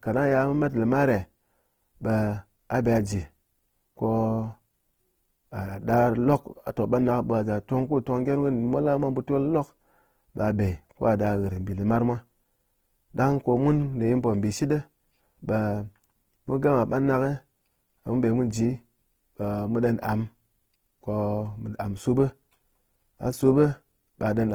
kaɗang ya met lamar eh ɓe a be a ji ko a ɗar lok a tok ɓangɗak be gha ji gha tong ku tong gyérm mol gha mwa potol lok ba be ko gha da ghɨr mbi lɨmar mwa. Dang ko mun neye mun po nbɨshit ɓe mu gama ɓangɗak ɓemu be muji, ɓe mu ɗen am ko am sup, ko a sup ɓe a ɗen